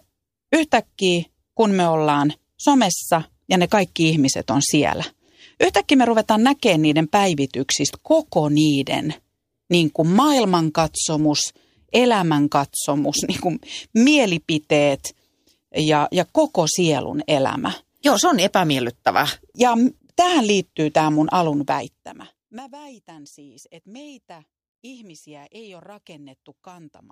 yhtäkkiä, kun me ollaan somessa ja ne kaikki ihmiset on siellä, yhtäkkiä me ruvetaan näkemään niiden päivityksistä koko niiden niin kuin maailmankatsomus, elämänkatsomus, niin kuin mielipiteet ja, ja koko sielun elämä – Joo, se on epämiellyttävää. Ja tähän liittyy tämä mun alun väittämä. Mä väitän siis, että meitä ihmisiä ei ole rakennettu kantamaan